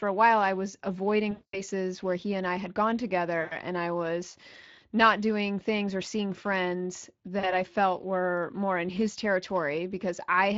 for a while I was avoiding places where he and I had gone together and I was not doing things or seeing friends that I felt were more in his territory because I